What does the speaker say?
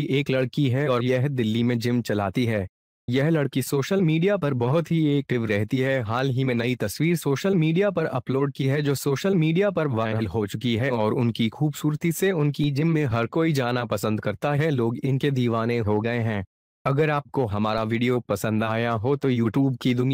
एक लड़की है और यह दिल्ली में जिम चलाती है यह लड़की सोशल मीडिया पर बहुत ही एक्टिव रहती है हाल ही में नई तस्वीर सोशल मीडिया पर अपलोड की है जो सोशल मीडिया पर वायरल हो चुकी है और उनकी खूबसूरती से उनकी जिम में हर कोई जाना पसंद करता है लोग इनके दीवाने हो गए हैं अगर आपको हमारा वीडियो पसंद आया हो तो यूट्यूब की